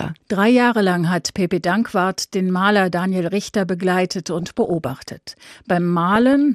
Drei Jahre lang hat Pepe Dankwart den Maler Daniel Richter begleitet und beobachtet. Beim Malen